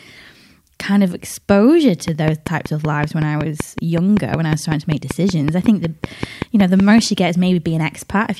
kind of exposure to those types of lives when I was younger, when I was trying to make decisions. I think the, you know, the most you get is maybe be an expat if